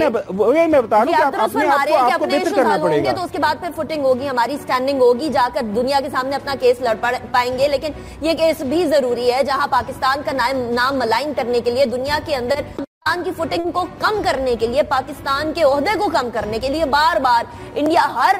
मैं वही मैं बता रहा अपने आप को आपको बेहतर करना पड़ेगा तो उसके बाद फिर फुटिंग होगी हमारी स्टैंडिंग होगी जाकर दुनिया के सामने अपना केस लड़ पाएंगे लेकिन ये केस भी जरूरी है पाकिस्तान का नाम मलाइन करने के लिए दुनिया के अंदर की फुटिंग को कम करने के लिए पाकिस्तान के को कम करने के लिए बार बार इंडिया हर